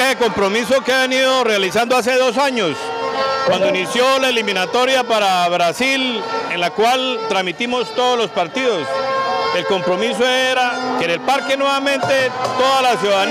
el compromiso que han ido realizando hace dos años, cuando inició la eliminatoria para Brasil, en la cual transmitimos todos los partidos. El compromiso era que en el parque nuevamente toda la ciudadanía,